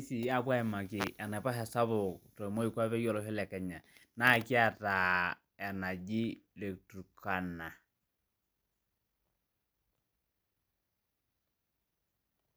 apuo aimaki enaiposha sapuk the mokwape olosho lekenya. Naa kiata enkaji lake turkana.